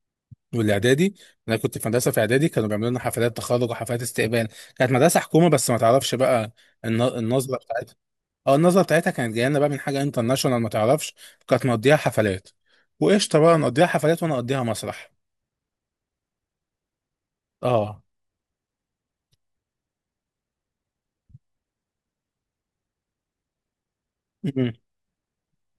والاعدادي انا كنت في مدرسه في اعدادي كانوا بيعملوا لنا حفلات تخرج وحفلات استقبال كانت مدرسه حكومه بس ما تعرفش بقى الن- النظره بتاعتها اه النظره بتاعتها كانت جايه لنا بقى من حاجه انترناشونال ما تعرفش كانت مقضيها حفلات وقشطه بقى نقضيها حفلات وانا اقضيها مسرح اه م-